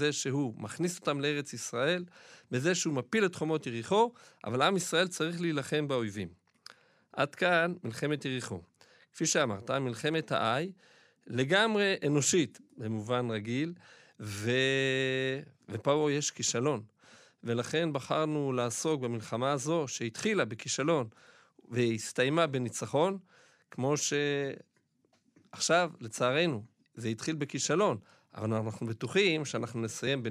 שהוא מכניס אותם לארץ ישראל, בזה שהוא מפיל את חומות יריחו, אבל עם ישראל צריך להילחם באויבים. עד כאן מלחמת יריחו. כפי שאמרת, מלחמת האי, לגמרי אנושית במובן רגיל, ו... ופה יש כישלון. ולכן בחרנו לעסוק במלחמה הזו, שהתחילה בכישלון והסתיימה בניצחון, כמו שעכשיו, לצערנו, זה התחיל בכישלון, אבל אנחנו בטוחים שאנחנו נסיים